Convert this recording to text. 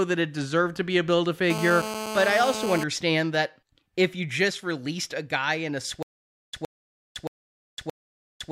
that it deserved to be a build a figure, but I also understand that if you just released a guy in a